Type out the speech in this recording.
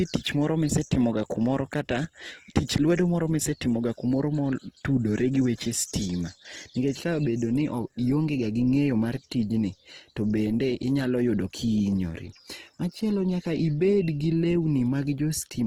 tich moro misetimoga kumora, kata tich lwedo moro misetimo kumoro motudore gi weche stima nikech kabedoni ionge ga gi ngeyo mar tijni tobende inyalo yudo kihinyori. Machielo nyaka ibed gi lewni mag jo stim